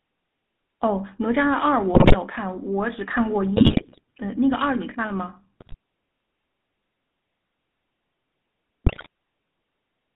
哦，《哪吒二》我没有看，我只看过一，嗯、那个二你看了吗？